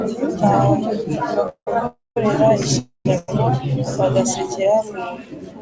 bitabakorera ishyano; bagasekera mu